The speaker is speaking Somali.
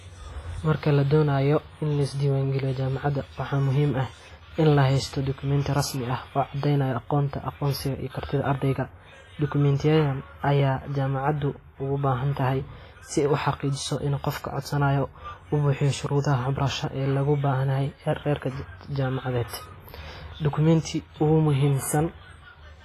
Marka la doonayo in la is diiwaangeliyo jaamacad, waxaa muhiim ah in la haysto dukumintiyo rasmi ah oo caddeynaya aqoonta, aqoonsiga, iyo kartida ardayga. Dukumintiyadan ayaa jaamacaddu uga baahan tahay si ay u xaqiijiso in qofka codsanaya uu buuxiyo shuruudaha waxbarasho ee looga baahan yahay heerka jaamacadeed. Dukumintiga ugu muhiimsan